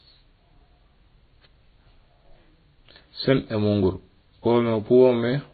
sen émunguur, woomé upuu woomé